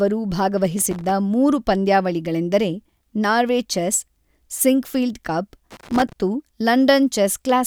ಅವರು ಭಾಗವಹಿಸಿದ್ದ ಮೂರು ಪಂದ್ಯಾವಳಿಗಳೆಂದರೆ ನಾರ್ವೆ ಚೆಸ್, ಸಿಂಕ್ಫೀಲ್ಡ್ ಕಪ್ ಮತ್ತು ಲಂಡನ್ ಚೆಸ್